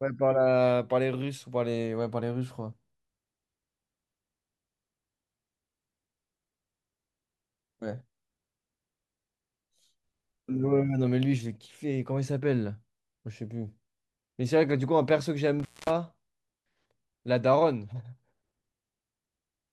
Ouais, par la... par les Russes ou par les... Ouais, par les Russes, je crois. Ouais. Ouais, ouais, non, mais lui, je l'ai kiffé. Comment il s'appelle? là Je sais plus. Mais c'est vrai que du coup, un perso que j'aime pas, la daronne.